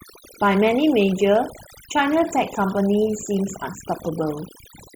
by many measure China tech company seems unstoppable